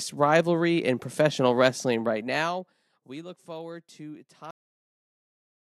rivalry in professional wrestling right now, we look forward to Tommy